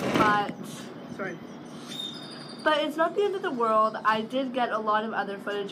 But sorry. But it's not the end of the world. I did get a lot of other footage.